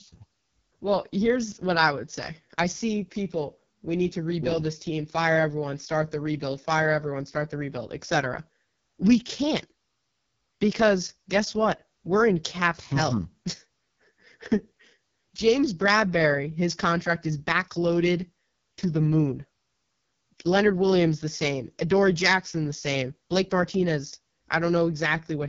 Well, here's what I would say. I see people. We need to rebuild Ooh. this team. Fire everyone. Start the rebuild. Fire everyone. Start the rebuild. Etc. We can't because guess what? We're in cap hell. James Bradberry, his contract is backloaded to the moon. Leonard Williams, the same. Adoree Jackson, the same. Blake Martinez, I don't know exactly what